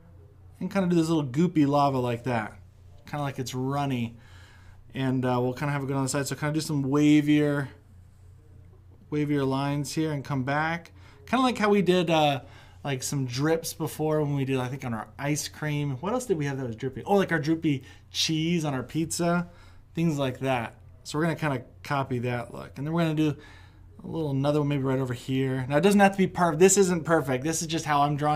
and kind of do this little goopy lava like that. Kind of like it's runny. And uh, we'll kind of have it go on the side. So kind of do some wavier, wavier lines here and come back. Kind of like how we did uh, like some drips before when we did, I think, on our ice cream. What else did we have that was drippy? Oh, like our droopy cheese on our pizza. Things like that. So we're going to kind of copy that look. And then we're going to do a little another one maybe right over here. Now it doesn't have to be perfect. This isn't perfect. This is just how I'm drawing